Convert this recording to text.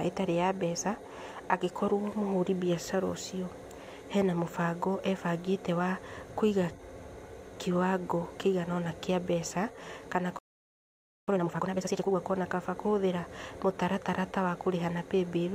ĩtarĩ ya mbeca, angĩkorwo mũhũri biacara ũcio, hena mũbango ebangĩte wa kũiga kiwango kĩigana ũna kĩa mbeca, kana akorwo ena mũbango na mbeca ciake, kwoguo akona kaba kũhũthĩra mũtaratara ta wa kũrĩha na Paybill,